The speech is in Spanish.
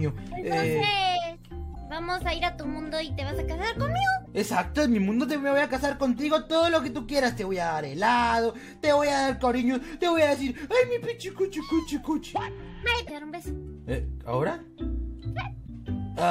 Eh, vamos a ir a tu mundo y te vas a casar conmigo. Exacto, en mi mundo te me voy a casar contigo todo lo que tú quieras. Te voy a dar helado, te voy a dar cariño, te voy a decir, ay, mi pinche cuchi, cuchi, cuchi. pero me tienes que dar un beso. ¿Eh? ¿Ahora?